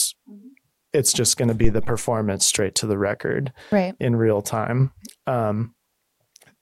it's just going to be the performance straight to the record right. in real time. Um,